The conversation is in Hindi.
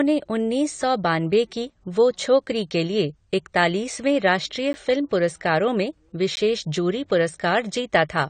उन्नीस सौ बानबे की वो छोकरी के लिए इकतालीसवें राष्ट्रीय फिल्म पुरस्कारों में विशेष जूरी पुरस्कार जीता था।